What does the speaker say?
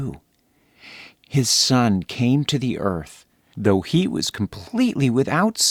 His Son came to the earth. Though he was completely without